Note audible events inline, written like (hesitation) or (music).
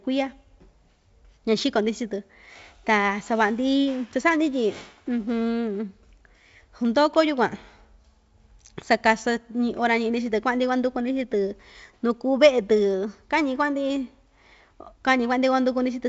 kuiya ña xiko‑ndi chii‑tɨ ta savaꞌa‑ndi cha saꞌa‑ndi tyi (hesitation) ndoko yukuan sakasɨ ñi ora ñiꞌi‑ndi chii‑tɨ kuaꞌa‑ndi kuanduku‑ndi chii‑tɨ nu kuu veꞌe‑tɨ kañi kuaꞌa‑ndi kañi kuaꞌa‑ndi kuanduku‑ndi chii‑tɨ